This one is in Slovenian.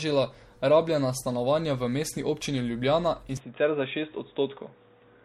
rabljena stanovanja v Mestni občini Ljubljana, in sicer za šest odstotkov.